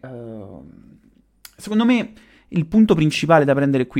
secondo me, il punto principale da prendere qui